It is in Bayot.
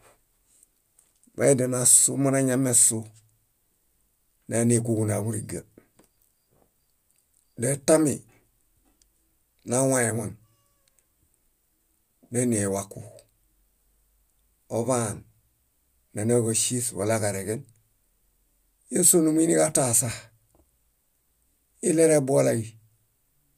mañadianassu monañamessu náne kuġuna kúriġa. Doetami, nawawaŋ, náne waku oḃaan nanauġásies walaġareġen, ñásoo numuiniġataasa, ileruebolay,